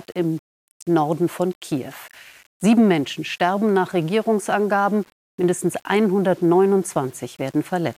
im Norden von Kiew. Sieben Menschen sterben nach Regierungsangaben, mindestens 129 werden verletzt.